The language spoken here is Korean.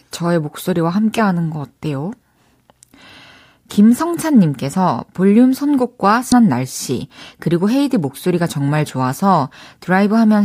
저의 목소리와 함께 하는 거 어때요? 김성찬님께서 볼륨 선곡과 선선한 날씨, 그리고 헤이디 목소리가 정말 좋아서 드라이브 하면서